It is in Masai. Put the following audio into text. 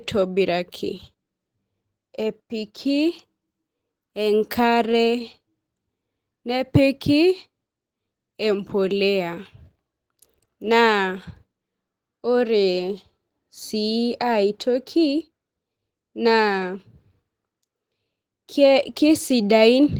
aitobiraki eoiki enkare nepiki empoleya naa ore sii aitoki ekeisidain